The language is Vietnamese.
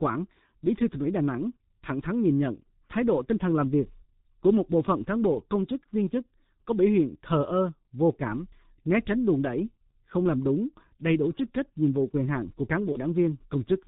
Quảng, Bí thư Thành ủy Đà Nẵng, thẳng thắn nhìn nhận thái độ tinh thần làm việc của một bộ phận cán bộ công chức viên chức có biểu hiện thờ ơ, vô cảm, né tránh đùn đẩy, không làm đúng đầy đủ chức trách nhiệm vụ quyền hạn của cán bộ đảng viên, công chức